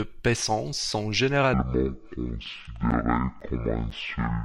Paesens sont généralement considérés comme un seul